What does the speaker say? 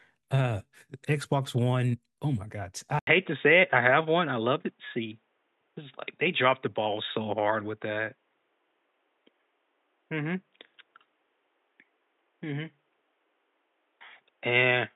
uh, Xbox One. Oh my God. I hate to say it. I have one. I love it. See, it's like they dropped the ball so hard with that. hmm hmm And